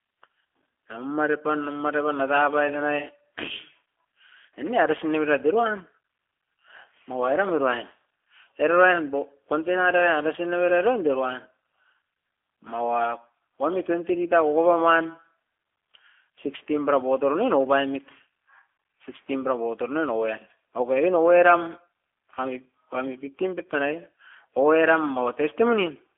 Era mari pan a mari pan a dabai danai eni aresinibira diruan mawa oiram a uruain, ero uruain bou containa dai a resinibira roin diroan. Mawa poimit twenty liter okopa uan, sixteen mira botol nen opaimit, sixteen mira botol nen okai a, okoi ina oiram abip abi fifteen bet danga i, oiram o testim moni